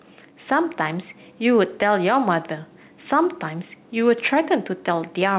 some times you would tell your mother some times you will threaten to tell their